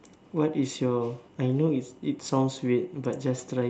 what is your I know it it sounds weird but just try